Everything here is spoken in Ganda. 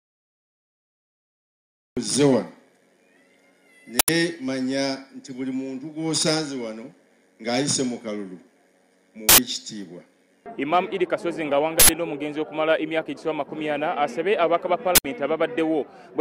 ozze wano naye manya nti buli muntu gw'osanze wano ng'ayise mu kalulu muwe ekitiibwa imam idi kasozi nga awangadde n'omugenzi okumala emyaka egisoba makumi ana asabe ababaka ba paalamenti ababaddewo bwe